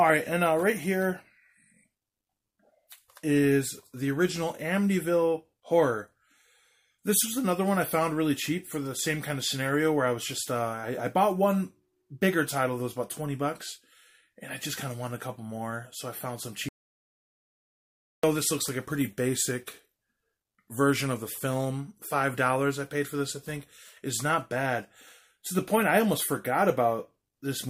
right, and uh, right here is the original Amityville Horror. This was another one I found really cheap for the same kind of scenario where I was just uh, I, I bought one bigger title that was about twenty bucks, and I just kind of wanted a couple more, so I found some cheaper though this looks like a pretty basic version of the film, five dollars I paid for this, I think, is not bad. To the point I almost forgot about this